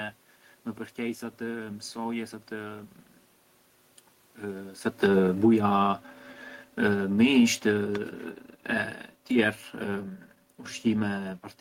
më përqej sa të mësoja, sa të sa të buja mishtë, e tjerë ushqime